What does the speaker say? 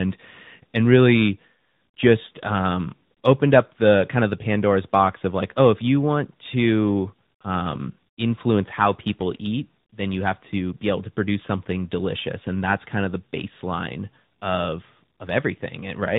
and really, just um, opened up the kind of the Pandora's box of like, oh, if you want to um, influence how people eat, then you have to be able to produce something delicious, and that's kind of the baseline of of everything, eh, right?